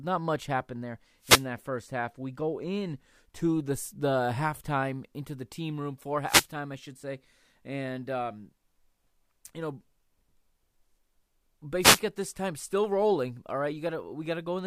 not much happened there in that first half. We go in to the the halftime into the team room for halftime, I should say. And um, you know, Benfica at this time still rolling. All right, you gotta we gotta go in the